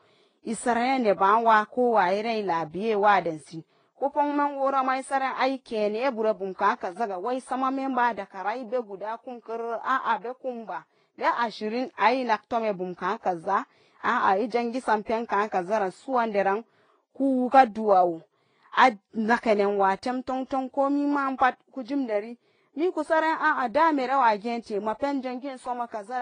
saranan nebawa wayiren ilare wa den shin koh pukman isaran ayike neburan bum kan kaza waisama mimbu adakaran guda kumkerere a. a bekumba be ashirin an inantom iboni a. a izanisam pen kan kazarun ga soranderan koh waga duwawo anaganan wapen tonton ko mima pat kuzim dari